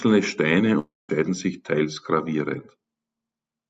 Steine unterscheiden sich teils gravierend.